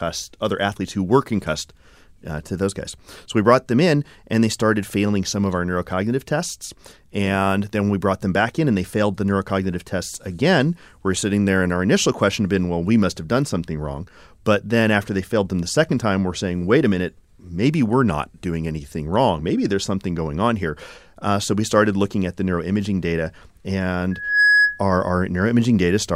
concussed, other athletes who were concussed uh, to those guys. So we brought them in and they started failing some of our neurocognitive tests. And then we brought them back in and they failed the neurocognitive tests again. We're sitting there and our initial question had been, well, we must have done something wrong. But then after they failed them the second time, we're saying, wait a minute, maybe we're not doing anything wrong. Maybe there's something going on here. Uh, so we started looking at the neuroimaging data, and our, our neuroimaging data started